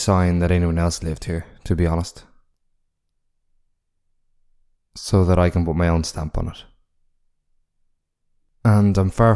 sign that anyone else lived here, to be honest so that I can put my own stamp on it. And I'm far